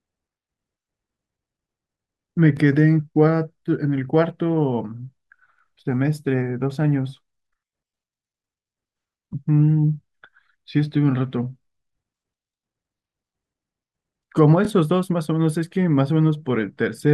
Me quedé en cuatro, en el cuarto semestre, dos años. Ujú, Sí, estuve un rato. Como esos dos, más o menos, es que más o menos por el tercer